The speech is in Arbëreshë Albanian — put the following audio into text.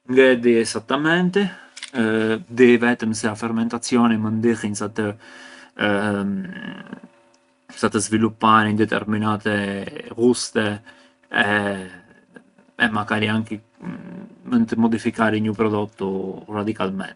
Ngë e di esattamenti, di vetëm se a fermentazioni mënd ndihënj sa të sa të sviluparënj determinati ghuste e makari anki mënd modifikarënj u prodottu radicalmenti.